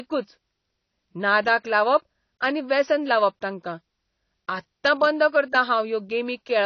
एकूच. नादाक लावप आनी वेसन लावप तांकां. आत्तां बंद करतां हांव ह्यो गेमी खेळप.